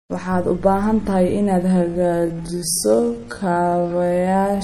Waxaad u baahan tahay inaad hagaajiso kaabayaasha